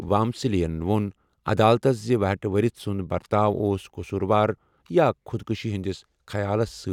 Walmsley یَن ووٚن عدالتَس زِ وہٹ ؤرٕتھ سُنٛد برتاو اوس قصوٗروار یا خۄدکشی ہٕنٛدِس خیالَس